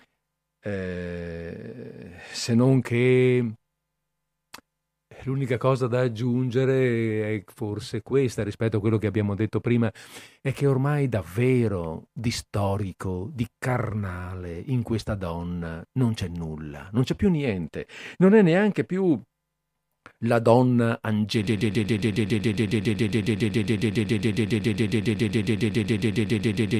eh, se non che L'unica cosa da aggiungere è forse questa rispetto a quello che abbiamo detto prima, è che ormai davvero di storico, di carnale in questa donna non c'è nulla, non c'è più niente, non è neanche più la donna angelicata,